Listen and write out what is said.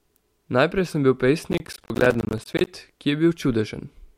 Najprej sem bil pesnik s pogledom na svet, ki je bil čudežen.